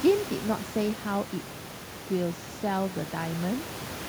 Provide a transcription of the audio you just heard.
Gem did not say how it will sell the diamond